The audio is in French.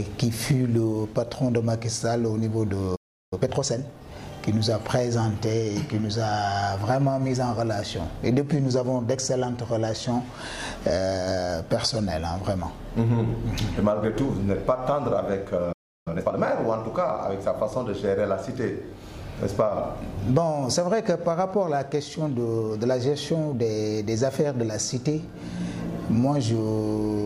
qui fut le patron de Macky au niveau de Petrosen, qui nous a présenté et qui nous a vraiment mis en relation. Et depuis, nous avons d'excellentes relations euh, personnelles, hein, vraiment. Mhm. Et malgré tout, vous n'êtes pas tendre avec, euh, n'est-ce pas, le maire, ou en tout cas avec sa façon de gérer la cité n'est-ce pas Bon, c'est vrai que par rapport à la question de, la gestion des, affaires de la cité, moi, j'ai